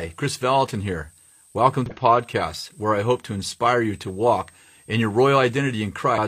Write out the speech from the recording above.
Kris Vallotton here. Welcome podcast, where I hope to inspire you to walk in your royal identity in Christ God's